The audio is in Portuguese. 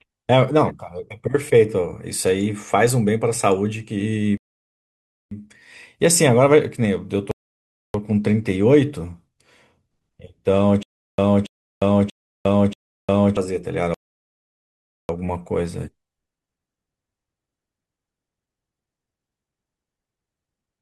É, não, cara, é perfeito. Isso aí faz um bem para a saúde que. E assim, agora vai, que nem eu, eu tô com 38, então, fazer, tá ligado? Alguma coisa.